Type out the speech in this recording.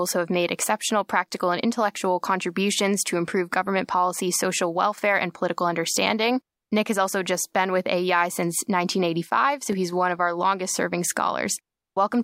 who have made exceptional practical and intellectual contributions to improve government policy, social welfare, and political understanding. Nick has also just been with AEI since 1985, so he's one of our longest serving scholars. Welcome